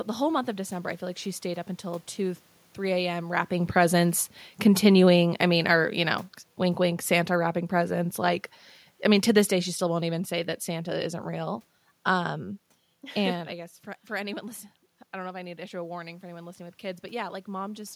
the whole month of December, I feel like she stayed up until 2, 3 a.m. wrapping presents, continuing, I mean, or, you know, wink, wink, Santa wrapping presents. Like, I mean, to this day, she still won't even say that Santa isn't real. Um, and I guess for, for anyone listening, I don't know if I need to issue a warning for anyone listening with kids, but yeah, like mom just,